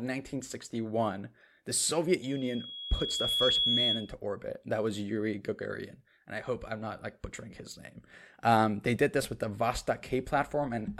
1961, the Soviet Union puts the first man into orbit. That was Yuri Gagarin and I hope I'm not like butchering his name. Um, they did this with the Vostok-K platform, and